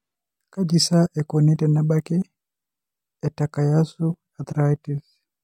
Kaji sa eikoni tenebaki eTakayasu arteritis?